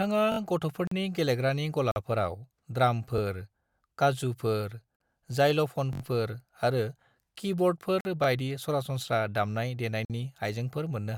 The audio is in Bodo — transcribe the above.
नोंथाङा गथ'फोरनि गेलेग्रानि गलाफोराव ड्रामफोर, काजुफोर, जाइलोफोनफोर आरो कीबर्डफोर बायदि सरासनस्रा दामनाय देनायनि आयजेंफोर मोन्नो